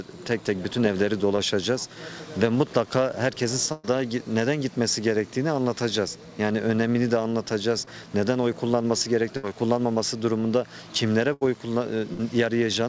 tek tek bütün evleri dolaşacağız ve mutlaka herkesin sandığa neden gitmesi gerektiğini anlatacağız. Yani önemini de anlatacağız. Neden oy kullanması gerektiğini, oy kullanmaması durumunda kimlere bu oy e, yarayacağının